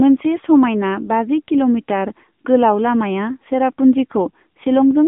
मोनसे समायना बाजि किल'मिटार गोलाव लामाया चेरापुन्जीखौ शिलंजों